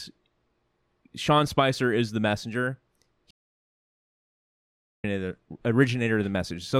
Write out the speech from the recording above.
Sean Spicer is the messenger. originator originator of the message. So